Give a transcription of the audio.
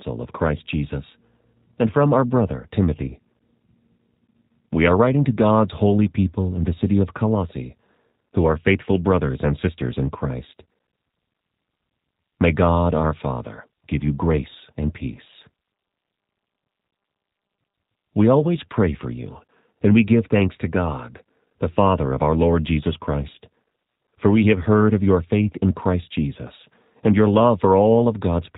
of Christ Jesus, and from our brother Timothy. We are writing to God's holy people in the city of Colossae, who are faithful brothers and sisters in Christ. May God our Father give you grace and peace. We always pray for you, and we give thanks to God the Father of our Lord Jesus Christ. For we have heard of your faith in Christ Jesus, and your love for all of God's